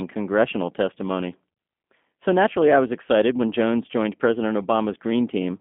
congressional testimony? So naturally, I was excited when Jones joined President Obama's Green Team